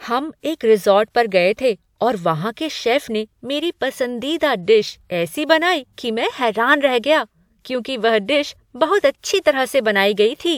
हम एक रिज़ॉर्ट पर गए थे और वहाँ के शेफ ने मेरी पसंदीदा डिश ऐसी बनाई कि मैं हैरान रह गया क्योंकि वह डिश बहुत अच्छी तरह से बनाया गया था।